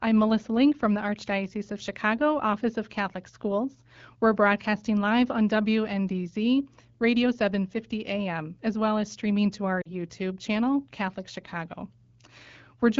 I'm Melissa Link from the Archdiocese of Chicago Office of Catholic Schools. We're broadcasting live on WNDZ, Radio 750 AM, as well as streaming to our YouTube channel, Catholic Chicago. We're